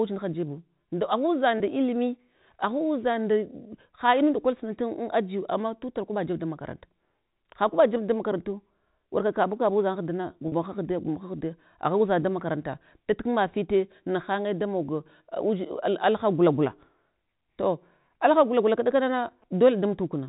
uzdinha jebu, agha udzan nda illmi, agha udzan nda hainunda kol sumuntan an ajiyu. Ama tutura kwaɓa jeb dan makaranta. Ha kwaɓa jeb dan makarantu, warka kabu kabu udzang aghdina, gumbaha aghdiya gumbaha aghdiya, agha udzan dan makaranta tal. Kma fite, nahanye damog udzi alaha gula, gula to alaha gula gula kdakana na, dole damtukune,